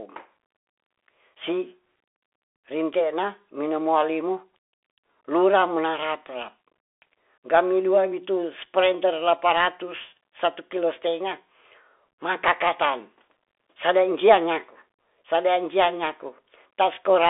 si rinte na menyo moali mu lura mona rapra gami dua wi tun sprenter lapa ratus satu kilo stenga ma kakatan sada incian nyaku. sada incian nyaku tas koran